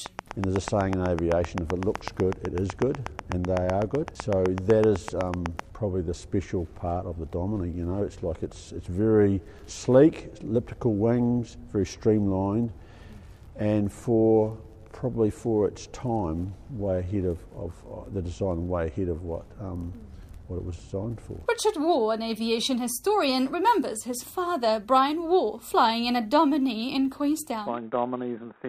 And there's a saying in aviation if it looks good, it is good, and they are good. So that is um, probably the special part of the Dominie, you know. It's like it's, it's very sleek, elliptical wings, very streamlined, and for probably for its time, way ahead of, of uh, the design, way ahead of what um, what it was designed for. Richard Waugh, an aviation historian, remembers his father, Brian Waugh, flying in a Dominie in Queenstown. Flying Dominies and